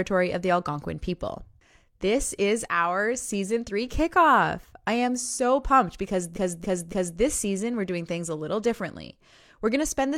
territory of the Algonquin people. This is our season three kickoff. I am so pumped because this season we're doing things a little differently. We're going to spend the